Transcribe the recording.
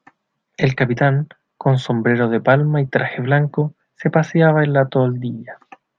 el capitán, con sombrero de palma y traje blanco , se paseaba en la toldilla: